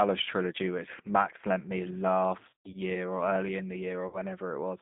Colors trilogy, which Max lent me last year or early in the year or whenever it was,